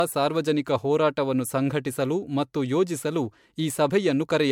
ಸಾರ್ವಜನಿಕ ಹೋರಾಟವನ್ನು ಸಂಘಟಿಸಲು ಮತ್ತು ಯೋಜಿಸಲು ಈ ಸಭೆಯನ್ನು